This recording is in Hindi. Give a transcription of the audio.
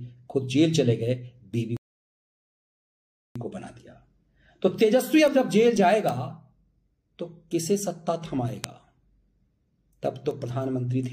खुद जेल चले गए बीवी को बना दिया तो तेजस्वी अब जब जेल जाएगा तो किसे सत्ता थमाएगा तब तो प्रधानमंत्री